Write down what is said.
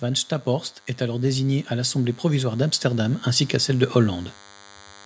Van Staphorst est alors désigné à l'assemblée provisoire d'Amsterdam ainsi qu'à celle de Hollande.